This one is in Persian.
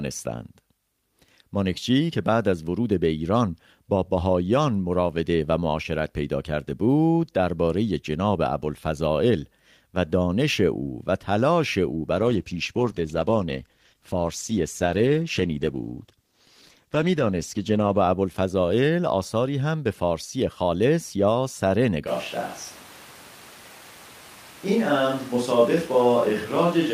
نمیدانستند. مانکچی که بعد از ورود به ایران با بهایان مراوده و معاشرت پیدا کرده بود درباره جناب ابوالفضائل و دانش او و تلاش او برای پیشبرد زبان فارسی سره شنیده بود و میدانست که جناب ابوالفضائل آثاری هم به فارسی خالص یا سره نگاشته است این امر مصادف با اخراج جناب